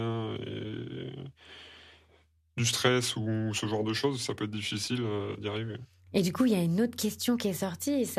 et vient du stress ou ce genre de choses, ça peut être difficile euh, d'y arriver. Et du coup, il y a une autre question qui est sortie et